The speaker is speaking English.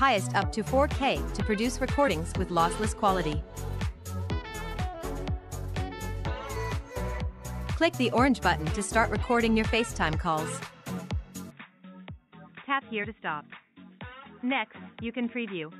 highest up to 4K to produce recordings with lossless quality. Click the orange button to start recording your FaceTime calls. Tap here to stop. Next, you can preview,